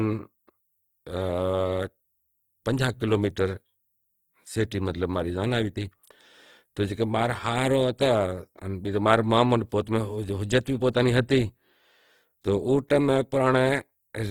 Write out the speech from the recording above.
پنجاہ کلومیٹر شیٹی ماں ری زان آوی تی۔ تو ماں رو مامو او ٹیم پرانڑے